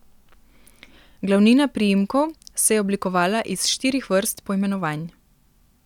Glavnina priimkov se je oblikovala iz štirih vrst poimenovanj.